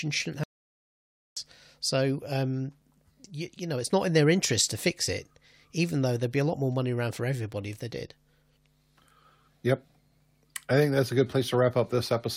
shouldn't So um, you, you know, it's not in their interest to fix it, even though there'd be a lot more money around for everybody if they did. Yep, I think that's a good place to wrap up this episode